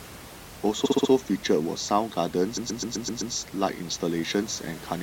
also featured were sound gardens light installations and